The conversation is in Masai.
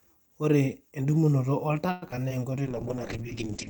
ore endumunotooltaka naa enkoitoi nabo ina narripieki intimi